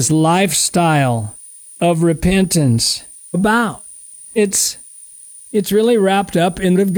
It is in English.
lifestyle of repentance about? it's it's really wrapped up in of